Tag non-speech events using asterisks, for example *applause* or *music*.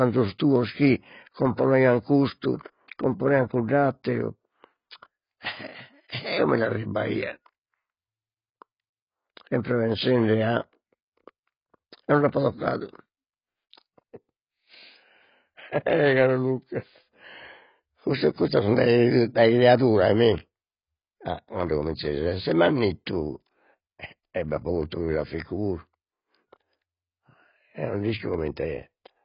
cumpanzos tuos chi comporaian custu, comporaian cudd'atteru, *hesitation* eo mi l'arribbaia sempre pensende a no nd'apo toccadu *laughs* e e caru Luca cussu custa sun de dai criaduras mi ma tando cominzesi a esser mannittu e b'apo postu pius afficcu puru, eo non d'isco comente